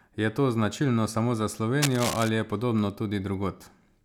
Je to značilno samo za Slovenijo ali je podobno tudi drugod?